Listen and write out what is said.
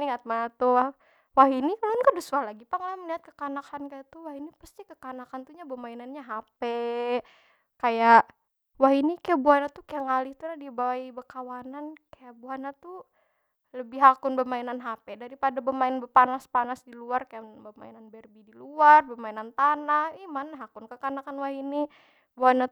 ingat banar tuh. Wah- wahini ulun kada suah lagi pang lah melihat kekanakan kaytu. Wahini pasti kekanakan tu nya bemainannya hape. Kaya wahini buhannya tu kaya ngalih tu nah dibawai bekawanan. Kaya buhannya tu lebih hakun bemainan hape daripada bemainan bepanas- panas di luar. Kaya mun bemainan berbi di luar, bemainan tanah, ih mana hakun kekanakan whaini. Buhannya